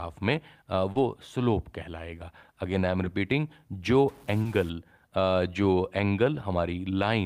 graph में वो slope कहलाएगा अगेन आई एम रिपीटिंग जो एंगल जो एंगल हमारी लाइन